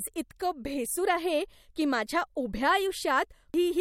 डिझाईनच इतकं भेसूर आहे की माझ्या उभ्या आयुष्यात कधीही